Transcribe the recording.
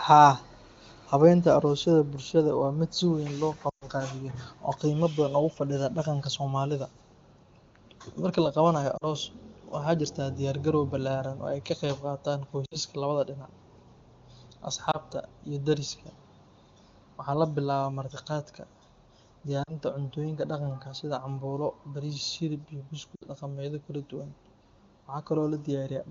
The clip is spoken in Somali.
Haa haweenta arooska waa mid si weyn loo qabiyo, waxaa jira diyaar gal balaaran, waxaa labilaaba cunto Karis,